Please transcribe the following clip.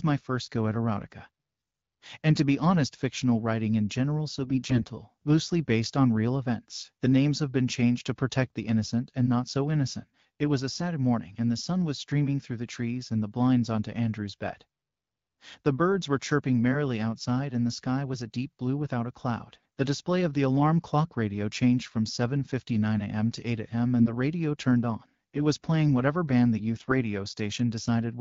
my first go at erotica. And to be honest, fictional writing in general, so be gentle loosely based on real events. The names have been changed to protect the innocent and not so innocent. It was a sad morning, and the sun was streaming through the trees and the blinds onto Andrew's bed. The birds were chirping merrily outside, and the sky was a deep blue without a cloud. The display of the alarm clock radio changed from 7:59 a.m. to 8 a.m., and the radio turned on. It was playing whatever band the youth radio station decided